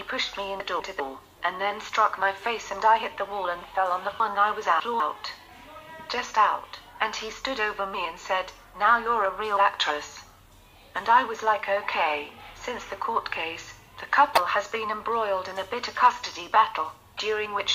pushed me into the door and then struck my face and I hit the wall and fell on the floor and I was out. Just out. And he stood over me and said, Now you're a real actress. And I was like, Okay, since the court case, the couple has been embroiled in a bitter custody battle, during which